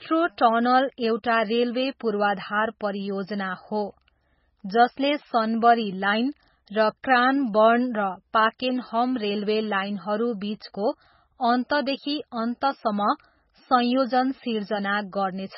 Tunnel एउटा railway पूर्वाधार परियोजना हो जसले सनबरी लाइन र क्रानबर्न र पाकेनहम रेलवे लाइनहरू बिचको अन्तदेखि अन्तसम्म संयोजन सिर्जना गर्नेछ।